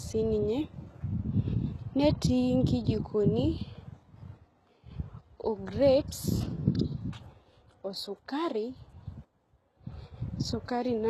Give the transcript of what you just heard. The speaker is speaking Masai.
sininye netii nikijokini o grapes osukari, sukari ena